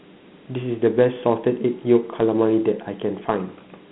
this is the best Salted Egg Yolk Calamari that I can find